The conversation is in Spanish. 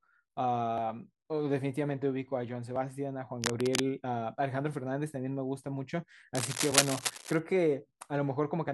ah, oh, definitivamente ubico a Joan Sebastián, a Juan Gabriel, a Alejandro Fernández también me gusta mucho. Así que bueno, creo que a lo mejor como que